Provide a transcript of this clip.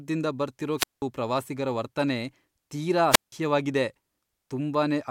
ಬರ್ತಿರೋ ಪ್ರವಾಸಿಗ್ರ ವರ್ತನೆ ತೀರಾ ಅಸಹ್ಯವಾಗಿದೆ, ತುಂಬಾನೇ